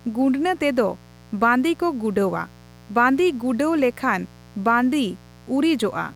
ᱜᱩᱰᱱᱟᱹ ᱛᱮᱫᱚ ᱵᱟᱺᱫᱤ ᱠᱚ ᱜᱩᱰᱟᱹᱣᱟ ᱾ ᱵᱟᱺᱫᱤ ᱜᱩᱰᱟᱹᱣ ᱞᱮᱠᱷᱟᱱ ᱵᱟᱺᱫᱤ ᱩᱨᱤᱡᱚᱜ ᱟ ᱾